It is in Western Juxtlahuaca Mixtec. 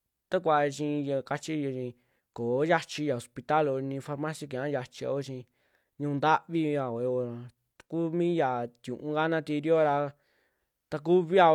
takuva chi ya kachiyuu koo yachii ya hospital a ni farmacia kuñaa xiachivayoo chi ñu'u ntavia kua yo'o ra takumii ya tiu'un kaa na tirio ra ta kuviao